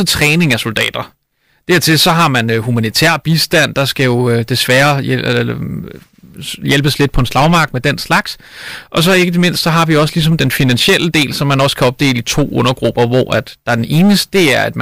træning af soldater. Dertil så har man øh, humanitær bistand, der skal jo øh, desværre hjælpes lidt på en slagmark med den slags. Og så ikke mindst, så har vi også ligesom den finansielle del, som man også kan opdele i to undergrupper, hvor at der er den eneste, det er, at man